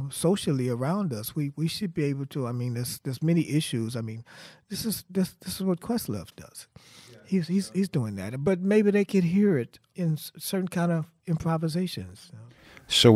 socially around us. We we should be able to. I mean, there's there's many issues. I mean, this is this this is what Questlove does he's he's he's doing that. But maybe they could hear it in certain kind of improvisations. So